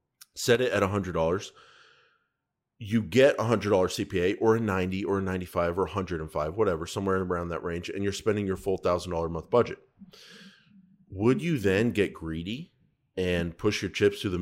Set it at a hundred dollars. You get a hundred dollar CPA or a ninety or a ninety five or a hundred and five, whatever, somewhere around that range, and you're spending your full thousand dollar month budget. Would you then get greedy and push your chips to the